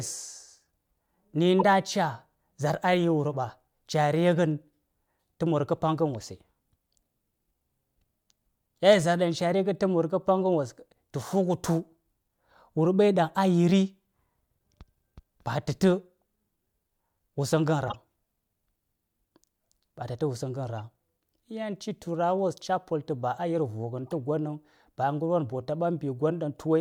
ni inta a caa zaar a yir wurɓa ca ringən ta mur ngə paŋ ngən wose. kya yel zaar caa ringən tə mur gə pan ngən wos tə fu gə tu wurɓai ɗan a yiri baci tə wusən ngən yan ci tə wuseŋ ngən rahn yan ci yi tu rah tə go nən ba ngər won wo taɓs mbigon tu wai